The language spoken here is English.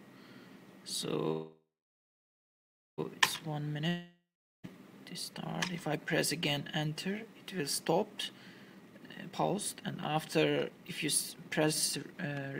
so it's one minute to start if I press again enter it will stop uh, paused and after if you press uh,